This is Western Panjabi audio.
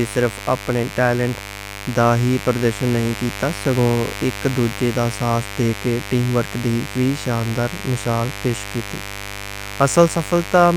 صرف اپنے ٹیلنٹ دا ہی پردرشن نہیں کیتا، ساڈے اک دوجے دا ساتھ دے کے ٹیم ورک دی وی شاندار مثال پیش کیتی۔ اصل سفلتا